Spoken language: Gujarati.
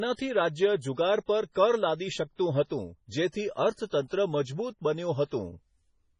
તેનાથી રાજ્ય જુગાર પર કર લાદી શકતું હતું, જેથી અર્થતંત્ર મજબૂત બન્યું હતું.